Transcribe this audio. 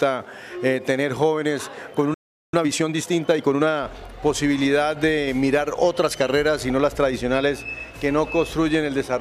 eh, tener jóvenes con una visión distinta y con una posibilidad de mirar otras carreras y no las tradicionales que no construyen el